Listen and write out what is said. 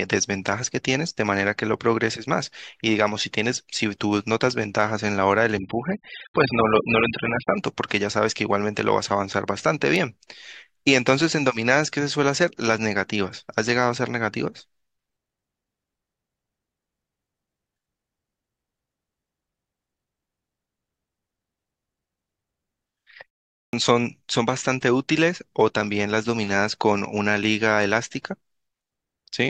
desventajas que tienes de manera que lo progreses más. Y digamos, si tienes, si tú notas ventajas en la hora del empuje, pues no lo, no lo entrenas tanto porque ya sabes que igualmente lo vas a avanzar bastante bien. Y entonces en dominadas, ¿qué se suele hacer? Las negativas. ¿Has llegado a ser negativas? Son, son, son bastante útiles o también las dominadas con una liga elástica, ¿sí?